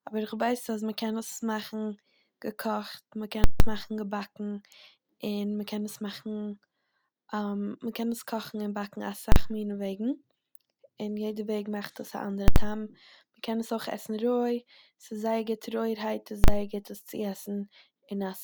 אבער איך ווייס אז מ'קען עס מאכן געקאכט, מ'קען עס מאכן געבאקן, און מ'קען עס מאכן מ'קען עס קאכן און באקן אסאך מינע וועגן, און יעדע וועג מאכט עס א אנדערע טעם, מ'קען עס אויך עסן רוי, ס'איז זייער גוט רויערהייט איז זייער גוט עס צו עסן אין א